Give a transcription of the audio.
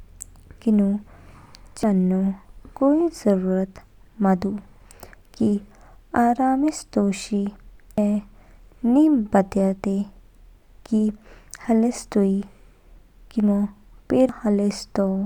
किनु लानो कोई जरूरत मा दू। कि आरामइस तोशि ऐ नि बतयाते। कि हालेस तोई किमो पेरंगा हालेस तो।